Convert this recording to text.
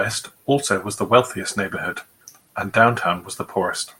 West also was the wealthiest neighborhood, and Downtown was the poorest.